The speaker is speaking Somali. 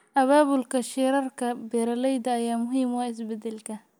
Abaabulka shirarka beeralayda ayaa muhiim u ah isbeddelka.